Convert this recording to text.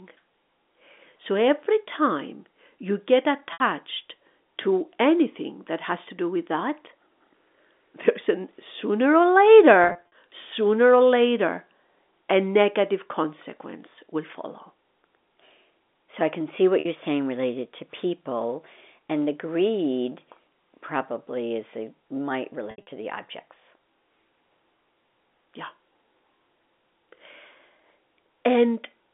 So every time you get attached to anything that has to do with that, there's a sooner or later, sooner or later, a negative consequence will follow. So I can see what you're saying related to people, and the greed probably is the might relate to the objects. Yeah. And